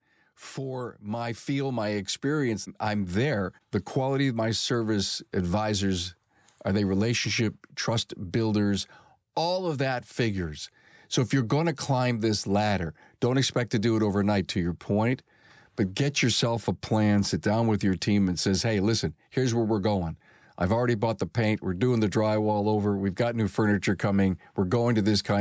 for my feel, my experience. I'm there. The quality of my service advisors, are they relationship trust builders? All of that figures. So if you're going to climb this ladder, don't expect to do it overnight to your point, but get yourself a plan, sit down with your team and says, Hey, listen, here's where we're going. I've already bought the paint. We're doing the drywall over. We've got new furniture coming. We're going to this kind